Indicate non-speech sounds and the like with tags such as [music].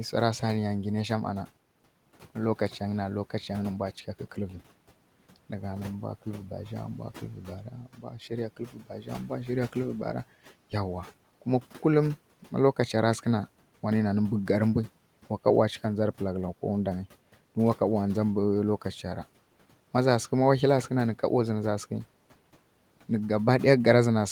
swara saˈa nǝ ya nggi nǝ nja mma na, ma lokacangǝ na lokacangǝ nǝ mbwa cika kǝ́lǝ́ vǝ. Nǝ gha nǝ nǝ mbwa kǝ́lǝ́ zha vǝ bara mbwa kǝ́lǝ́ vǝ mbwa shirɨya kǝ́lǝ́ vǝ zha mbwa shitiya kǝ́lǝ́ vǝ bara, yawa kuma kulum má lokacara sǝghǝ na mbǝ garǝ mbu, wa kaɓowa cika ndza rǝ pǝla kǝla kowanai ndwangǝ mi wa kaɓowa ndza mbǝ [unintelligible] lokaca ra ma za sǝghǝ má wahila sǝghǝ na nǝ kaɓo zǝ nǝ za sǝghǝ. Nǝ gabaɗaya nǝ gara zǝ nǝ za